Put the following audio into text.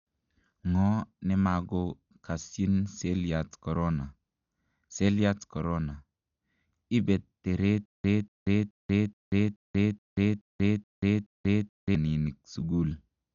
ngo nemago kasyin selyat korona : selyat Korona: ipe teret kipsomaninik sugul?